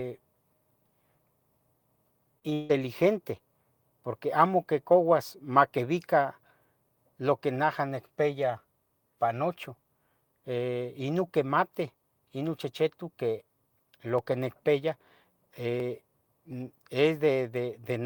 inteligente porque amo quicabas maquibica lo que naha nic pia pan nochu, eh ino quimati, ino chechetu que lo que nic pia eh es de de